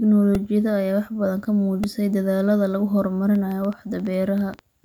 Tignoolajiyada ayaa wax badan ka muujisay dadaallada lagu horumarinayo waaxda beeraha.